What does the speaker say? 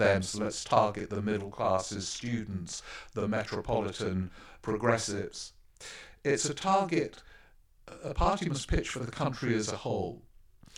them, so let's target the middle classes, students, the metropolitan progressives. It's a target, a party must pitch for the country as a whole.